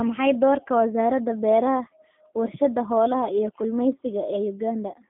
maxay doorka Wasaaradda Beeraha , Warshada Xoolaha iyo Kalluumeysiga ee Uganda?